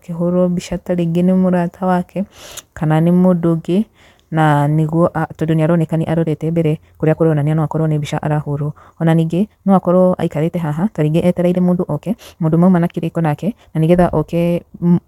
akĩhũrwo mbica tarĩngĩ nĩ mũrata wake, kana nĩ mũndũ ũngĩ na nĩgũo, a tondũ nĩaroneka nĩarorete mbere, kũrĩa kũronania noakorwo nĩ mbica arahũrwo. Ona ningĩ, noakorwo aikarĩte haha tarĩngĩ etereire mũndũ oke, mũndũ maũma na kĩrĩko nake na nĩ getha okee